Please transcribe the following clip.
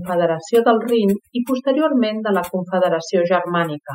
Confederació del Rin i posteriorment de la Confederació Germànica.